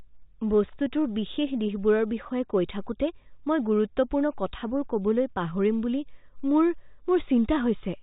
বস্তুটোৰ বিশেষ দিশবোৰৰ বিষয়ে কৈ থাকোঁতে মই গুৰুত্বপূৰ্ণ কথাবোৰ ক'বলৈ পাহৰিম বুলি মোৰ মোৰ চিন্তা হৈছে।